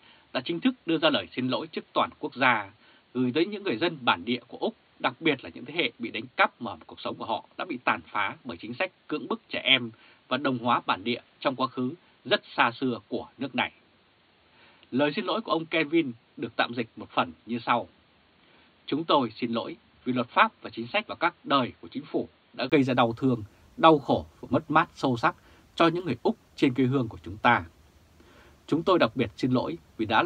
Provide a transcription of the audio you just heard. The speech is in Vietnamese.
đã chính thức đưa ra lời xin lỗi trước toàn quốc gia, gửi tới những người dân bản địa của Úc, đặc biệt là những thế hệ bị đánh cắp mà cuộc sống của họ đã bị tàn phá bởi chính sách cưỡng bức trẻ em và đồng hóa bản địa trong quá khứ rất xa xưa của nước này. Lời xin lỗi của ông Kevin được tạm dịch một phần như sau. Chúng tôi xin lỗi vì luật pháp và chính sách và các đời của chính phủ đã gây ra đau thương, đau khổ và mất mát sâu sắc cho những người Úc trên quê hương của chúng ta. Chúng tôi đặc biệt xin lỗi vì đã